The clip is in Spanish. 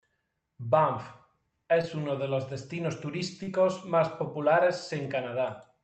Banff es uno de los destinos turísticos más populares en Canadá.